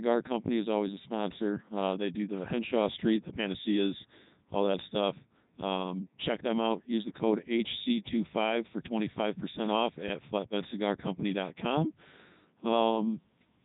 Cigar Company is always a sponsor. they do the Henshaw Street, the Panaceas, all that stuff. Um, check them out. Use the code HC25 for 25% off at flatbedcigarcompany.com. Um,